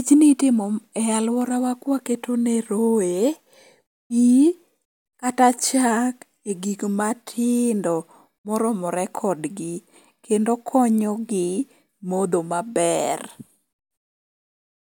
tijni itimo e alworawa ka waketo ne roye pii kata chak e gik matindo moromore kodgi kendo konyo gi modho maber